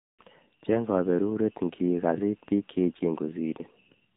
Cheng kaberuret ngikasiit bik cheechen kosirin